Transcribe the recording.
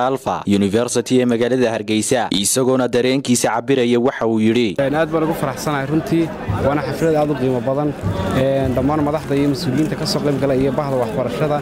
alfa university ee magaalada hargeysa isagoona dareenkiisa cabiraya waxa uu yidhi aad baan ugu faraxsanahay runtii waana xaflad aad u qiimo badan dhammaan madaxda iyo mas-uuliyiinta ka soo qayb iyo bahda waxbarashada